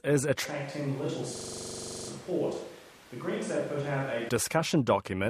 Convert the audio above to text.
is attracting little support. The Greens have put out a discussion document